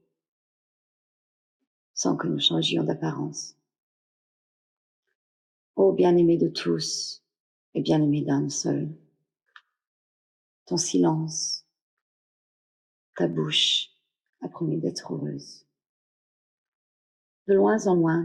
sans que nous changions d'apparence. Ô bien-aimé de tous, et bien-aimée d'âme seule. Ton silence, ta bouche a promis d'être heureuse. De loin en loin